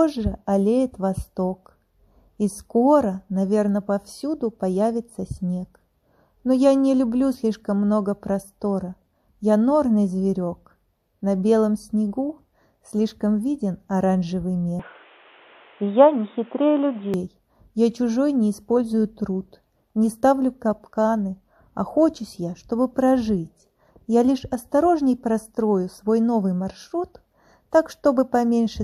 позже олеет восток. И скоро, наверное, повсюду появится снег. Но я не люблю слишком много простора. Я норный зверек. На белом снегу слишком виден оранжевый мех. И я не хитрее людей. Я чужой не использую труд, не ставлю капканы. а хочусь я, чтобы прожить. Я лишь осторожней прострою свой новый маршрут так чтобы поменьше